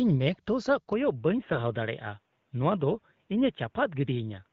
ᱤᱧ ᱢᱮᱜᱽᱴᱚᱥ ᱟᱜ ᱠᱚᱭᱚᱜ ᱵᱟᱹᱧ ᱥᱟᱦᱟᱣ ᱫᱟᱲᱮᱭᱟᱜᱼᱟ; ᱱᱚᱣᱟ ᱫᱚ ᱤᱧᱮ ᱪᱟᱯᱟᱫ ᱜᱤᱰᱤᱧᱟ ᱾